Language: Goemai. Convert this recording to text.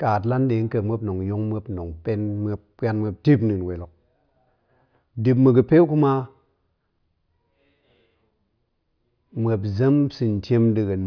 kaat la nɗe nkek muop, hen nong yong muop, hen tong puanang kek muop dip nɗa̱a̱n weel hok, dip ma̱ ga̱pe kuma kuma muop zem sa̱ntiem nɗa̱a̱n